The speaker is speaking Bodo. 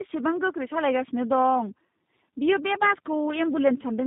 इसिबां गोख्रै सालायगासिनो दं? बियो बे बासखौ एम्बुलेन्स सानदों